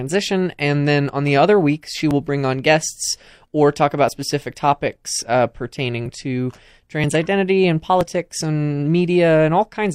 transition. And then on the other weeks, she will bring on guests or talk about specific topics uh, pertaining to trans identity and politics and media and all kinds